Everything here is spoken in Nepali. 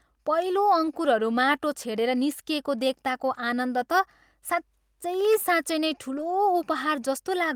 पहिलो अङ्कुरहरू माटो छेडेर निस्किएको देख्ताको आनन्द त साँच्चै साँच्चै नै ठुलो उपहार जस्तो